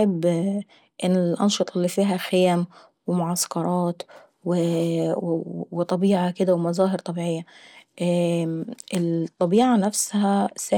وباحب الأنشطة اللي فيها خيم ومعسكرات وووو طبيعة كدا ومظاهر طبيعية. الطبيعة نفسها